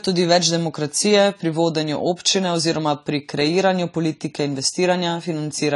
tudi več demokracije pri vodenju občine oziroma pri kreiranju politike investiranja, financiranja